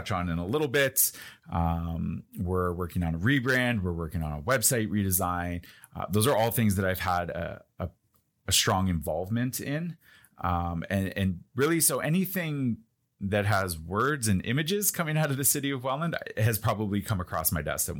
on in a little bit. Um, we're working on a rebrand. We're working on a website redesign. Uh, those are all things that I've had a, a, a strong involvement in. Um, and, and really, so anything that has words and images coming out of the city of Welland has probably come across my desk at